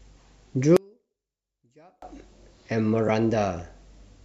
Drew Jep and Maranda